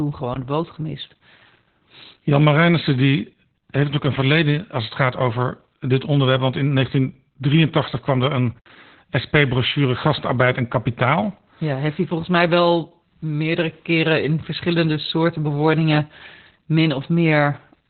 toen gewoon de boot gemist. Jan Marijnissen die heeft natuurlijk een verleden als het gaat over dit onderwerp. Want in 1983 kwam er een SP-brochure Gastarbeid en Kapitaal. Ja, heeft hij volgens mij wel meerdere keren in verschillende soorten bewoordingen min of meer